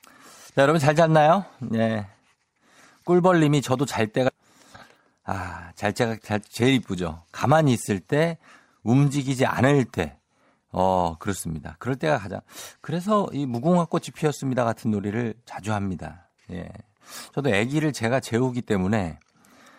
여러분 잘 잤나요? 네. 꿀벌님이 저도 잘 때가 아, 잘 때가 제일 이쁘죠. 가만히 있을 때, 움직이지 않을 때, 어, 그렇습니다. 그럴 때가 가장. 그래서 이 무궁화 꽃이 피었습니다 같은 놀이를 자주 합니다. 예. 저도 아기를 제가 재우기 때문에